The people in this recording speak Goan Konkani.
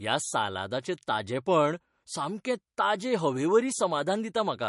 ह्या सालादाचें ताजेपण सामकें ताजे हवे वरी समाधान दिता म्हाका.